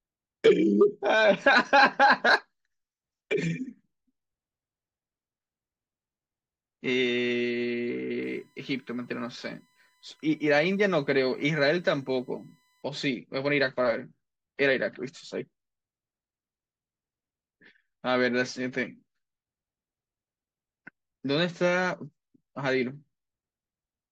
Eh, Egipto, mentira, no sé. Y, y la India no creo, Israel tampoco. O sí, voy a poner Irak para ver. Era Irak, ¿viste? Sí. A ver, la siguiente. ¿Dónde está? Ajá, dilo.